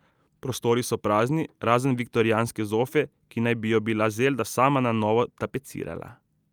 Prostori so prazni, razen viktorijanske zofe, ki naj bi jo bila Zelda sama na novo tapecirala.